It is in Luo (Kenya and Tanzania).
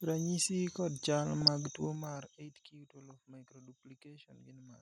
ranyisi kod chal mag tuo mar 8q12 microduplication gin mage?